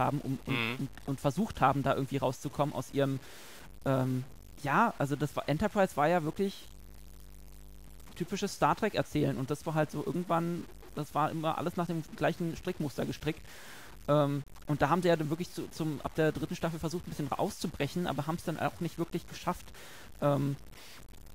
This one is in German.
haben um, um, mhm. und, und, versucht haben, da irgendwie rauszukommen aus ihrem. Ähm, ja, also das war Enterprise war ja wirklich typisches Star Trek erzählen und das war halt so irgendwann das war immer alles nach dem gleichen Strickmuster gestrickt. Ähm, und da haben sie ja dann wirklich zu, zum, ab der dritten Staffel versucht, ein bisschen rauszubrechen, aber haben es dann auch nicht wirklich geschafft. Ähm,